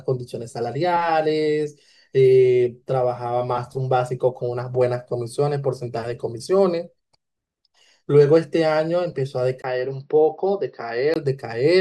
condiciones salariales, eh, trabajaba más un básico con unas buenas comisiones, porcentaje de comisiones. Luego este año empezó a decaer un poco, decaer, decaer.